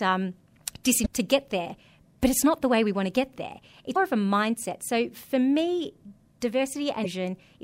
um, to get there. But it's not the way we want to get there. It's more of a mindset. So for me, diversity and inclusion